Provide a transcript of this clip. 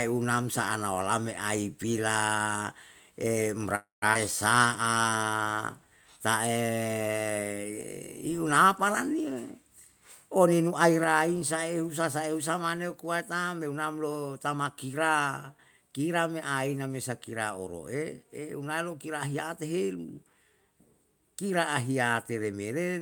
unam sa ana olamae aipira, emrarae sa'a, ta'e iuna pala niyo, orinu aira aimsa ehu sa saehu sa mane kuwae tam leu nam lo tama kira, kira ne ainu mesa kirao he, eunae lo kira ahiyate helu. Kira ahiyate remere na sakai nai